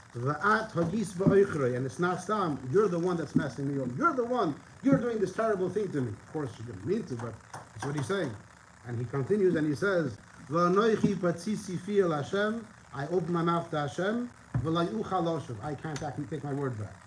and it's not Sam. You're the one that's messing me up. You're the one you're doing this terrible thing to me. Of course, you didn't mean to, but that's what he's saying. And he continues and he says, I open my mouth to Hashem. I can't actually take my word back.